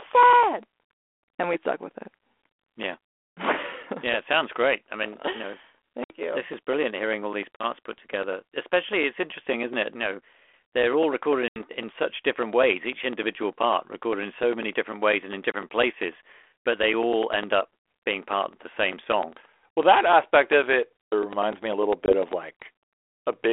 sad, and we stuck with it. Yeah, yeah, it sounds great. I mean, you know, thank you. This is brilliant hearing all these parts put together. Especially, it's interesting, isn't it? You no. Know, they're all recorded in, in such different ways, each individual part recorded in so many different ways and in different places, but they all end up being part of the same song. Well, that aspect of it, it reminds me a little bit of like a big